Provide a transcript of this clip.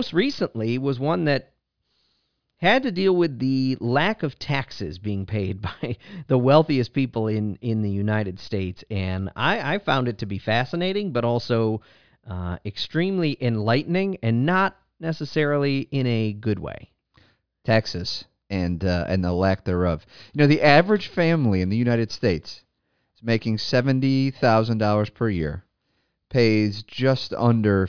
recently was one that had to deal with the lack of taxes being paid by the wealthiest people in in the United States and I I found it to be fascinating but also uh, extremely enlightening and not necessarily in a good way taxes and uh, and the lack thereof you know the average family in the United States is making $70,000 per year, pays just under